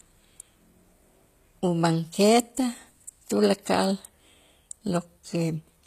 ubanqueta tulakal lo que